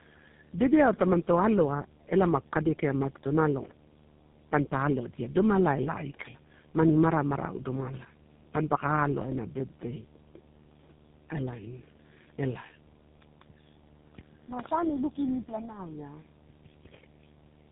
dedeawa tamanito aloa ela magu kadekiamagito nalo panipa alodia domalai ela aikala, moni mara marau domalai pampaka alo a ena birthday elain, elaeman sun i